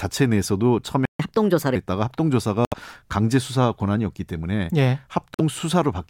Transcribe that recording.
자체 내에서도 처음에 합동조사로 했다가 합동조사가 강제 수사 권한이 없기 때문에 예. 합동 수사로